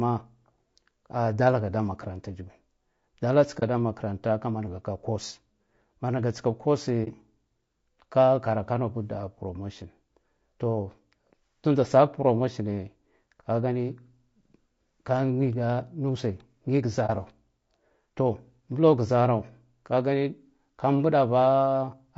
a dalka da makarata tsugune daltska da makarata ka manga ka course mangatska course se ka karaka nud bud da promotion to tunda sa promotion ne kagani ka ngiga nuse ngik zaro to mblok zaro kagal ka mbɗava